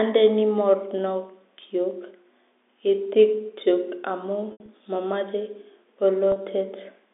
Andeni mornokyuk itinikchuk amu mamache bolotet